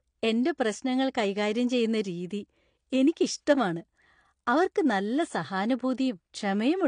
എന്‍റെ പ്രശ്നങ്ങൾ കൈകാര്യം ചെയ്യുന്ന രീതി എനിക്കി ഇഷ്ടമാണ് . അവർക്ക് നല്ല സഹാനുഭൂതിയും ക്ഷമയും